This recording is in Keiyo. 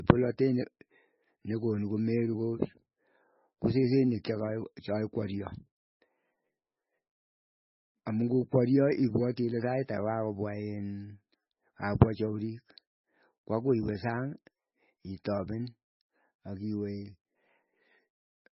polatet nekonu ko merukor ko sesenik chekaikwario, amuu ngokwario ipwati kole sait ake kokakopwa iin kakopwa chorik. Ko agoi iwee sang'ii itapen akiwe